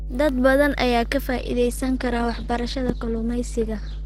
Dad badan ayaa ka faa'iideysan kara waxbarashada kalluumeysiga.